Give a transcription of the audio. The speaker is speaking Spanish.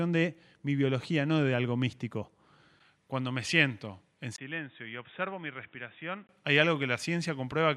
de mi biología, no de algo místico. Cuando me siento en silencio y observo mi respiración, hay algo que la ciencia comprueba